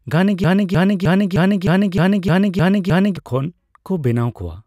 ᱜᱷᱟᱱᱮᱜᱮ ᱠᱷᱚᱱ ᱠᱚ ᱵᱮᱱᱟᱣ ᱠᱚᱣᱟ ᱾